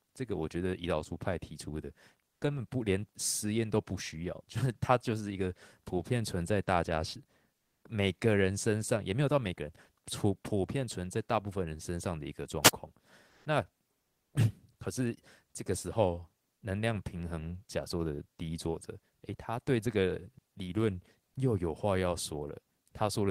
这个我觉得胰岛素派提出的。根本不连实验都不需要，就是它就是一个普遍存在，大家是每个人身上也没有到每个人普普遍存在，大部分人身上的一个状况。那 可是这个时候，能量平衡假说的第一作者，诶，他对这个理论又有话要说了。他说了